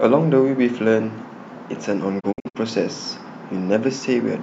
along the way we've learnt it's an ongoing process you never say we're